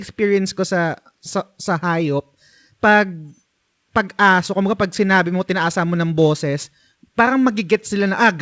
experience ko sa, sa, sa hayop, pag, pag-aso, kumbaga pag sinabi mo, tinaasa mo ng boses, parang magigets sila na, ah,